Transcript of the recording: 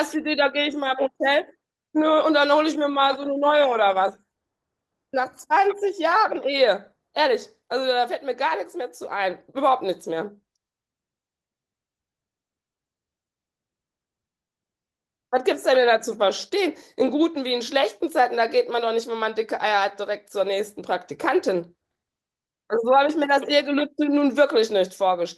erste Idee, da gehe ich mal im Hotel ne, und dann hole ich mir mal so eine neue oder was. Nach 20 Jahren Ehe. Ehrlich. Also da fällt mir gar nichts mehr zu ein. Überhaupt nichts mehr. Was gibt's denn da zu verstehen? In guten wie in schlechten Zeiten, da geht man doch nicht, wenn man dicke Eier hat, direkt zur nächsten Praktikantin. Also so habe ich mir das Ehegelübde nun wirklich nicht vorgestellt.